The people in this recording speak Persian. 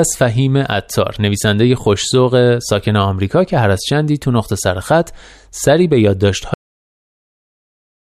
از فهیم اتار نویسنده خوشزوق ساکن آمریکا که هر از چندی تو نقطه سر خط سری به یادداشت‌های